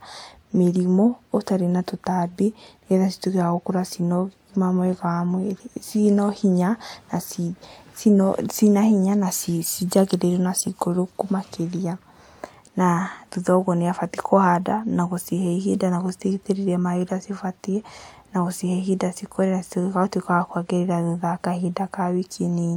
mĩrimũ, ũtarĩ na tũtambi, nĩgetha cituĩke wa gũkũra ciĩ na ũgima mwega wa mwĩrĩ, ciĩ na hinya na ciĩ njagĩrĩru na ciĩ ngũrũ makĩria na thutha wa ũguo nĩ abatie kũhanda na gũcihe ihinda na gũcitĩrĩria maĩ ũrĩa cibatie na gũcihe ihinda cikũre, na cituĩke wa kwagĩrĩra thutha wa wiki nini.